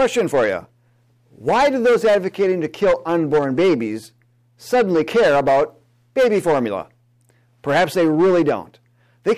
Question for you. Why do those advocating to kill unborn babies suddenly care about baby formula? Perhaps they really don't. They